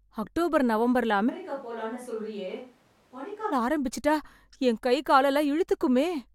October, நவம்பர்ல America போலாம்னு சொல்றியே... பனிக்காலம் ஆரம்பிச்சிட்டா என் கை காலெல்லாம் இழுத்துக்குமே...